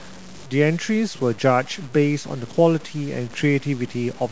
the entries were judged based on the quality and creativity of